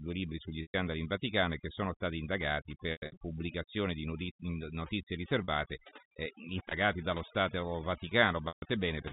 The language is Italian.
due libri sugli scandali in Vaticano e che sono stati indagati per pubblicazione di notizie riservate, eh, indagati dallo Stato Vaticano, badate bene perché